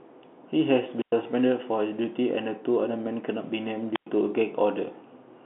he has been suspended from his duties and the two men cannot be named to A gag order